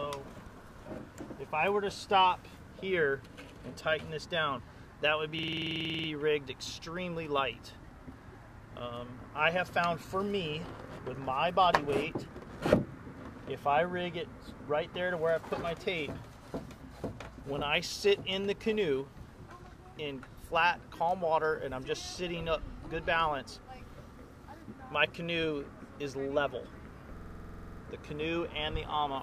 if I were to stop here and tighten this down, that would be rigged extremely light. Um, I have found for me, with my body weight, if I rig it right there to where I put my tape, when I sit in the canoe in flat, calm water, and I'm just sitting up, good balance, my canoe is level. The canoe and the ama